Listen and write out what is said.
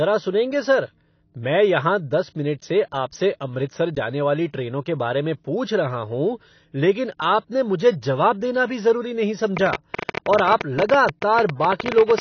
ज़रा सुनेंगे सर! मैं यहाँ दस मिनट से आपसे अमृतसर जाने वाली ट्रेनों के बारे में पूछ रहा हूँ, लेकिन आपने मुझे जवाब देना भी ज़रूरी नहीं समझा और आप लगातार बाकी लोगों